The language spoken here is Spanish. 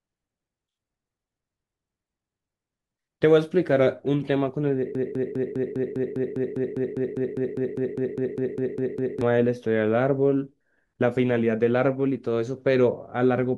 te voy a explicar a- un tema con, el- tema de la historia del árbol, la finalidad del árbol y todo eso, pero a largo